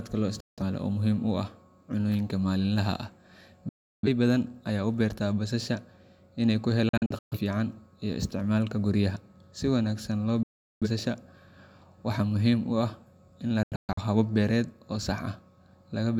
aadka loo isticmaalo oo muhiim u ah cunnooyinka maalinlaha ah. badan ayaa u beerta basasha inay ka helaan dakhli fiican iyo isticmaalka guryaha. Si wanaagsan loo basasha, waxaa muhiim ah in la raaco habab beereed oo sax ah laga